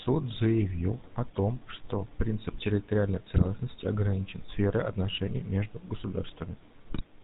Суд заявил о том, что принцип территориальной целостности ограничен сферой отношений между государствами.